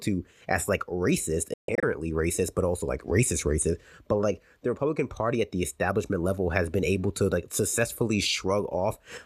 to as like racist, inherently racist, but also like racist racist. But like the Republican Party at the establishment level has been able to like successfully shrug off